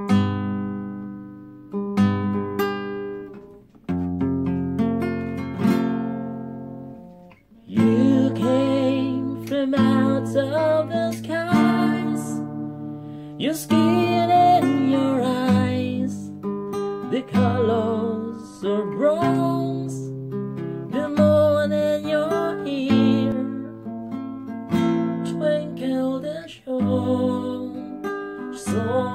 from out of the skies Your skin and your eyes The colors are bronze The moon and your ear Twinkled and shone So